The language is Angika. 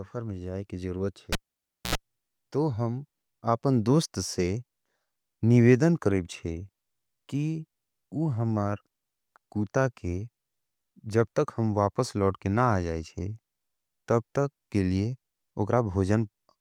सफर में जाये के जरूरत है, तो हम आपन दोस्त से निवेधन करेगे हैं, कि उह हमारे कुता के जब तक हम वापस लोड़ के ना आ जाये हैं, तब तक के लिए उकरा भोजन,